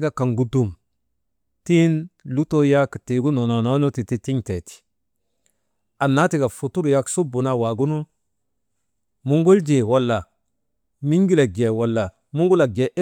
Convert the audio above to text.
taka kaŋgu dum tiŋ lutoo yak tiigu nonoonoonu tiŋtee ti, annaa tika futur subu naa waagunu nuŋguljii waala n̰iŋilrek jee wala nuŋulak jee,